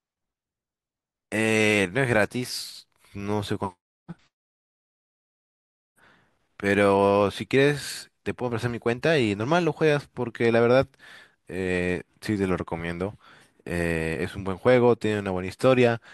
eh, no es gratis, no sé Pero si quieres, te puedo ofrecer mi cuenta y normal lo juegas porque la verdad eh, sí te lo recomiendo. Eh, es un buen juego, tiene una buena historia,